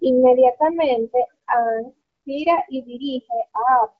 Inmediatamente, Aang gira y dirige a Appa